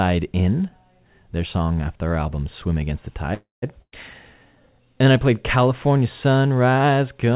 Side In, their song after their album Swim Against the Tide. And I played California Sunrise, Come